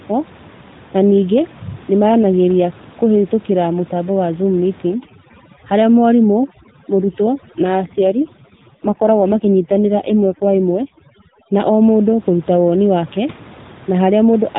na ningĩ nĩmaranagĩria kũhĩtũkĩra mũtambo wa zoom meeting, harĩa mwarimũ, mũrutwo na aciari makoragwa makĩnyitanĩra ĩmwe kwa ĩmwe na omũndũ kũruta woni wake na harĩa mũndũ